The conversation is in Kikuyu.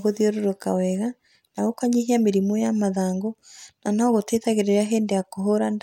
gũthĩũrũrũka wega na kũnyĩhĩa mĩrĩmũ ya mathangũ na nogũteĩthagĩrĩrĩa hĩndĩ ya kũhũũra